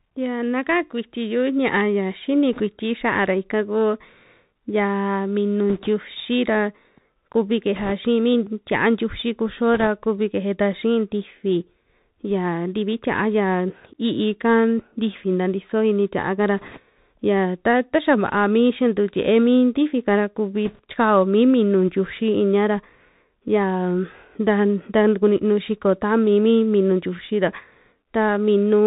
Yia na kka kutiyu ña'a ya xini kuitii xia ra ika kuu yaa minu tiuxi ra, kuvi keja xii mi tia'a ntiuxi kuxio ra, kuvi kejetua xii ntifi, ya tivi tia'a ya i'iika tinfi ntatiso ini tia'aka ra yia ta, ta ya va'a mi xia tuu tiee mi ntif'ka ra, kuvi chikao mi minu ntiuxi inia ra yia nta ta tukuninu xiko tami mi minu ntiuxi ra, ta minu